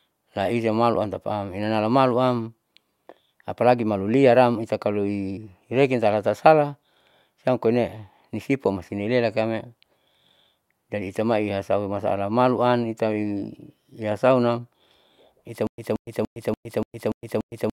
Laisiamaluan tapa am inananamaluam apalagi malu liaram ita kaloireki tasalatasala siam koine'e nisipu amasininela kamme'e, jadi itamai iyahasau masala maluan itaiiyasaunam ita